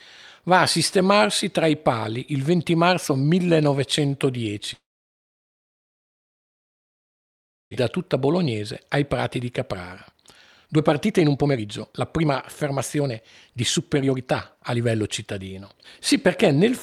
Va a sistemarsi tra i pali il 20 marzo 1910 tutta bolognese ai prati di Caprara. Due partite in un pomeriggio, la prima affermazione di superiorità a livello cittadino. Sì, perché nel